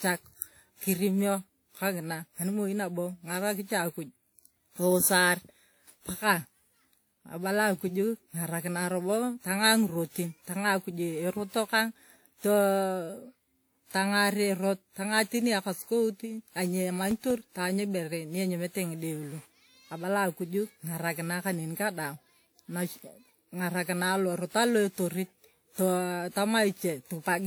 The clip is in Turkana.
kirimio kong’ina, animoi nabo kingarak cha akuj kiusaar paka, abalang akuju king’ara kirae robo tang’aa ng’irotin, tang’aa akuj erot kang too, tonglaaw erot tong’aa teni ekasukout aniemanitor tany ibere nyienyamete ng’ide lu, abalana akuju king’arakinae kaneni nadaang nachi king’arakinae alorot alotori, toa tomaichie, kipagia